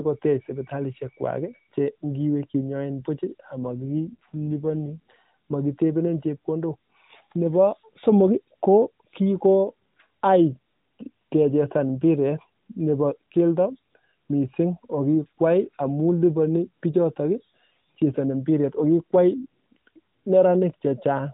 kikotech sibitalishek kwak che ngiwee kinyoin buch nebo somok ii kechezan mpiret nebo keldo missing amuu lipani bichotok chezani